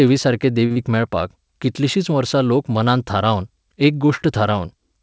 वैष्णोदेवीसारके देवीक मेळपाक, कितलींशींच वर्सां लोक मनांत थारावन, एक गोश्ट थारावन,